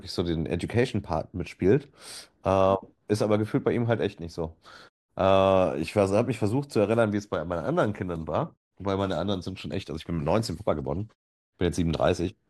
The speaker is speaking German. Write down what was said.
wirklich so den Education-Part mitspielt, äh, ist aber gefühlt bei ihm halt echt nicht so. Äh, ich habe mich versucht zu erinnern, wie es bei meinen anderen Kindern war, weil meine anderen sind schon echt, also ich bin mit 19 Papa geworden, bin jetzt 37.